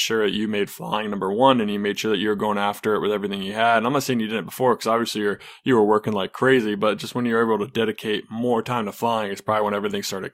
sure that you made flying number one and you made sure that you were going after it with everything you had. And I'm not saying you did it before because obviously you're you were working like crazy, but just when you're able to dedicate more time to flying, it's probably when everything started